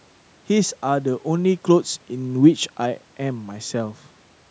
his are the only clothes in which I am myself